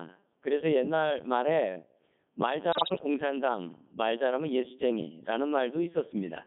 그래서 옛날 말에 말 잘하면 공산당, 말 잘하면 예수쟁이라는 말도 있었습니다.